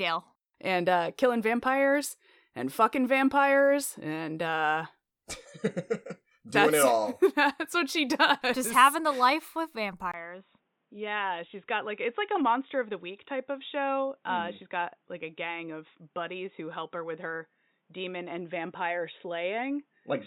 And uh, killing vampires and fucking vampires and uh, doing it all. that's what she does. Just having the life with vampires. Yeah, she's got like it's like a monster of the week type of show. Uh, mm. She's got like a gang of buddies who help her with her demon and vampire slaying. Like